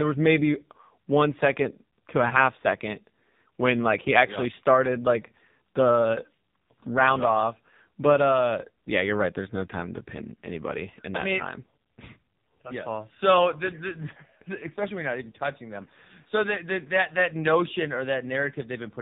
there was maybe one second to a half second when like he actually yeah. started like the round off. But uh, yeah, you're right. There's no time to pin anybody in that I mean, time. yeah. So the, the, the, especially when you're not even touching them. So the, that that notion or that narrative they've been putting